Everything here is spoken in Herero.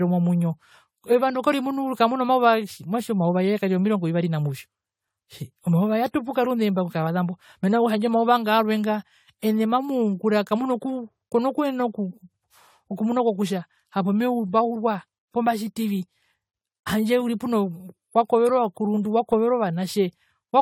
momwinyo euva ndo korimunu ukamuna omauva tji mwatje omauva yakarira omirongo vivari namuvyu omauva yatupuka rune okuvasa mbo mena rokutja handje omauva ngo warwe nga ene mamungura kamunaku kona kuyenena okumuna kokutja hapo mbaurwa poo mbatjitivi handje uri puno wakoverwa ovakurundu wakoverwa ovanatje